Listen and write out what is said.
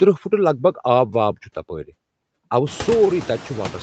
ترٕٛہ پھٕٹہٕ لگ بگ آب واب چھِ تپٲرۍ اَوہ سورُے تَتہِ چھِ واٹر